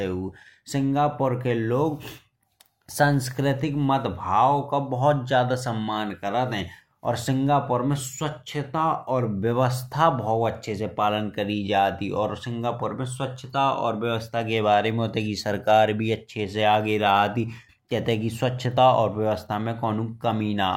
है उ। सिंगापुर के लोग सांस्कृतिक मतभेद का बहुत ज्यादा सम्मान करत है। और सिंगापुर में स्वच्छता और व्यवस्था बहुत अच्छे से पालन करी जात ही। और सिंगापुर में स्वच्छता और व्यवस्था के बारे में उतते की सरकार भी अच्छे से आगे रहत। ही इतते की स्वच्छता और व्यवस्था में कोन्हौ कमी ना